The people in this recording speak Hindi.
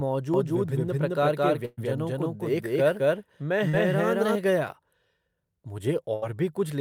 मौजूद विभिन्न प्रकार के व्यंजनों को देख कर मैं हैरान रह गया! मुझे और भी कुछ